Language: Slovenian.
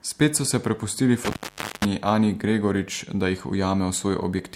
Spet so se prepustili fotografinji Ani Gregorič, da jih ujame v svoj objektiv.